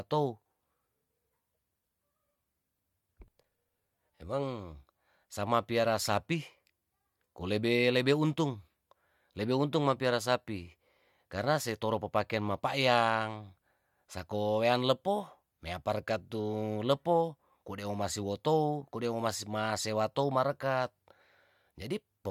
tou emang sama piara sapi kolebe lebe untung lebe untung ma piara sapi karna se toro papakean mapa'yang sako mean lepoh mea pareket tu lepo kode omasi wotou kode masewa tou marekat jadi